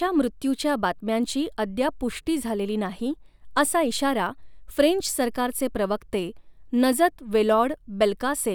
मृत्यूच्या बातम्यांची अद्याप पुष्टी झालेली नाही असा इशारा फ्रेंच सरकारचे प्रवक्ते नजत वॅलॉड बेल्कासेम